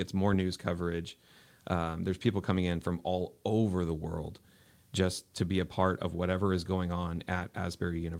gets more news coverage. Um, there's people coming in from all over the world just to be a part of whatever is going on at Asbury